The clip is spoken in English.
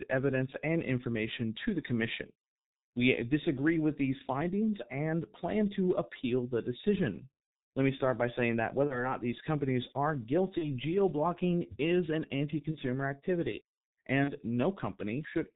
evidence and information to the Commission. We uh, disagree with these findings and plan to appeal the decision. Let me start by saying that whether not these companies are guilty, geo blocking is an anti consumer activity, and no company should